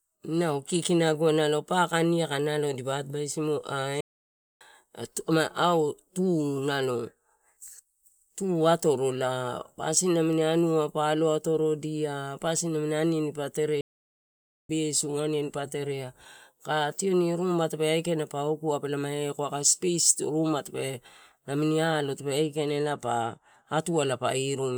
Inau kikinaguai paka, niaka nalo dipe advaisimu an ena hau, tu nalo, tu atorola pasin namini anua pa alo atorodia a pasin namini anua aniani pa teredia, besu aniani pa terea aka tioni ruma tape aikaina pa, akuama pelama eko, aka spes namini alo ruma tape aikaina elae atuaia pa iruina